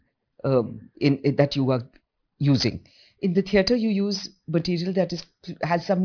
um, in, in, that you are using in the theater you use material that is has some